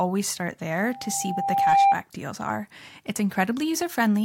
always start there to see what the cashback deals are. It's incredibly user friendly,